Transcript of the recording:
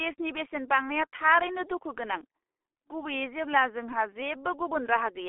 गेसनि बेसेन बांनाया थारैनो दुखु गोनां, गुबैयै जेब्ला जोंहा जेबो गुबुन राहा